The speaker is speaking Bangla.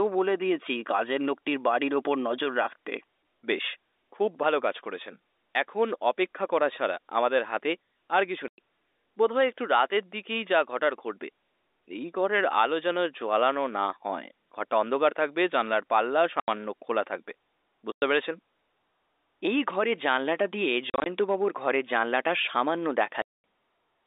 বলে দিয়েছি কাজের লোকটির বাড়ির ওপর নজর রাখতে বেশ খুব ভালো কাজ করেছেন এখন অপেক্ষা করা ছাড়া আমাদের হাতে আর কিছু নেই বোধহয় একটু রাতের দিকেই যা ঘটার ঘটবে এই ঘরের আলো যেন জ্বালানো না হয় ঘরটা অন্ধকার থাকবে জানলার পাল্লা সামান্য খোলা থাকবে বুঝতে পেরেছেন এই ঘরে জানলাটা দিয়ে জয়ন্তবাবুর ঘরের জানলাটা সামান্য দেখা